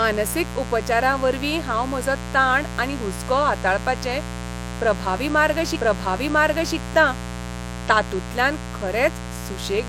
मानसीक उपचारावरवीं हांव म्हजो ताण आनी हुस्को हाताळपाचे प्रभावी मार्ग शिकतां ताातूंतल्यान खरेंच सुशेग